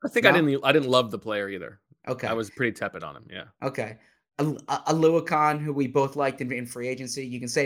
I think I didn't. I didn't love the player either. Okay, I was pretty tepid on him. Yeah. Okay, Oluokun, who we both liked in, in free agency, you can say